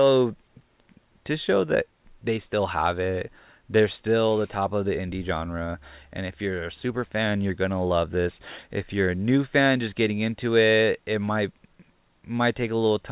show to show that they still have it, they're still the top of the indie genre. And if you're a super fan, you're gonna love this. If you're a new fan just getting into it, it might might take a little